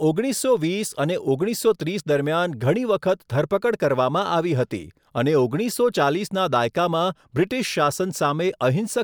ઓગણીસો વીસ અને ઓગણીસસો ત્રીસ દરમિયાન ઘણી વખત ધરપકડ કરવામાં આવી હતી અને ઓગણીસસો ચાલીસના દાયકામાં બ્રિટિશ શાસન સામે અહિંસક